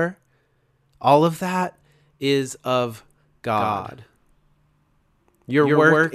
all of that is of God. Your work